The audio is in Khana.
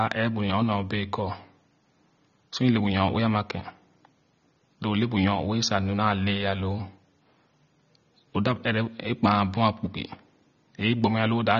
sor ile bu nyoue amia ken loo le bu nyoue sa nu naa le a loo o dap ɛrɛ kpaa a bua kpugi naa daa yaa ɛɛbu nɔa nyo bee kɔ sor ile bu nyoue amia ken loo le bu nyoue sa nu naa le a loo a dap ɛrɛ kpaa a bua kpugi e gbonnɛ wo o daa